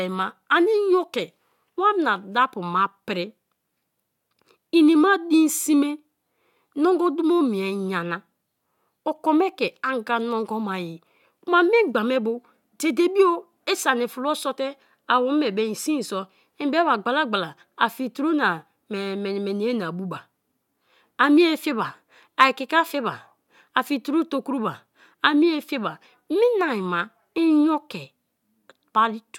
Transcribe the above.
ma ani inyo ke wena daele ma pri, ini ma din sme nongo dumo mie nyana, okie ke anga nongo ma ye; kuma memgba me bio, dedebio isani flo sor te awome be i sin so i be be gbalagbala; a me fiba, a kaki fiba, a fituru tokruba; a me fiba, minai ma inye ke bari